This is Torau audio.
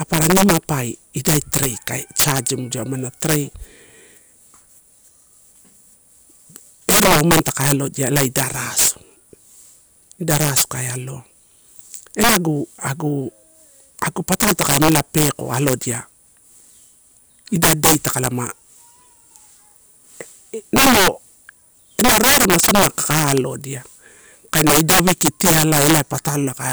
apara nima pae idai tray ka charge im dia umana tray, erua umane takai alodia elai idai rasu, idia rau kai aloa, ela agu, agu patalo taka amela peka alodia ida dei, nalo ena rarema sodina kaka alodia. Kaina idai weeki tialai elae, elaia patalo ela ka